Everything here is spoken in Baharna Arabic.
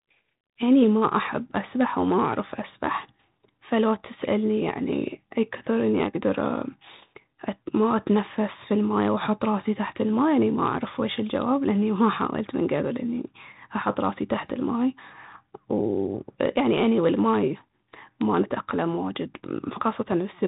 اني ما احب اسبح وما اعرف اسبح، فلو تسألني يعني اي كثر اني اقدر ما اتنفس في الماي واحط راسي تحت الماي، اني ما اعرف ويش الجواب لأني ما حاولت من قبل اني احط راسي تحت الماي ويعني اني والماي ما نتأقلم واجد، فخاصةً